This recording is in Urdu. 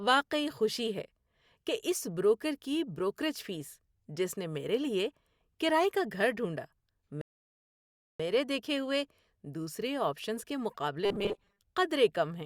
واقعی خوشی ہے کہ اس بروکر کی بروکریج فیس جس نے میرے لیے کرایے کا گھر ڈھونڈا، میرے دیکھے ہوئے دوسرے آپشنز کے مقابلے میں قدرے کم ہیں۔